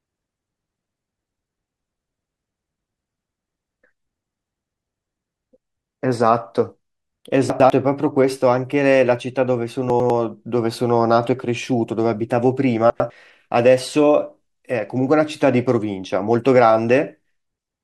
esatto. Esatto, è proprio questo, anche le- la città dove sono, dove sono nato e cresciuto, dove abitavo prima, adesso è comunque una città di provincia, molto grande,